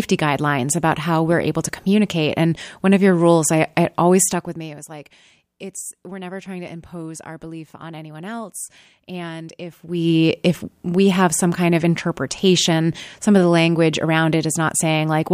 safety guidelines about how we're able to communicate. And one of your rules, I it always stuck with me. It was like it's we're never trying to impose our belief on anyone else and if we if we have some kind of interpretation some of the language around it is not saying like